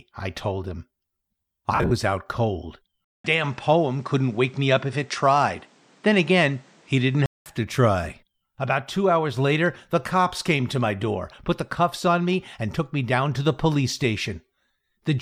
I told him. I was out cold. A damn poem couldn't wake me up if it tried. Then again, he didn't have to try. About two hours later, the cops came to my door, put the cuffs on me, and took me down to the police station. The